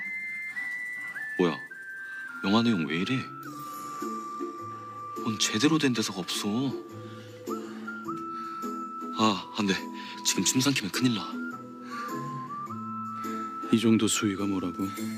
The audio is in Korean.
뭐야? 영화 내용 왜 이래? 뭔 제대로 된 대사가 없어. 아, 안 돼. 지금 침 삼키면 큰일 나. 이 정도 수위가 뭐라고?